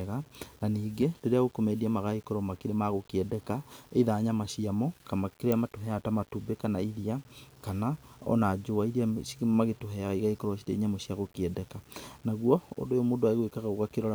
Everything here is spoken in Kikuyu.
mega, na ningĩ rĩrĩa ũkũmendia magakorwo makĩrĩ ma gũkĩendeka, either nyama cia mo kana kĩrĩa matũheyaga ta matumbĩ kana ĩriia kana ona njũwa ĩrĩa magĩtũheyaga ĩgakorwo cirĩ nyamũ cia gũkĩendeka. Naguo ũndũ ũyũ mũndũ akĩendaga ũgakĩrora